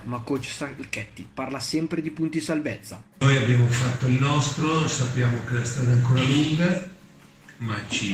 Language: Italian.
ma coach Salchetti parla sempre di punti salvezza. Noi abbiamo fatto il nostro, sappiamo che la strada è ancora lunga, ma